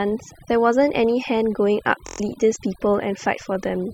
months there wasn't any hand going up to lead these people and fight for them